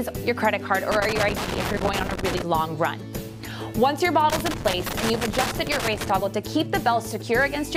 your credit card, or your ID if you're going on a really long run. Once your bottle's in place and you've adjusted your race toggle to keep the belt secure against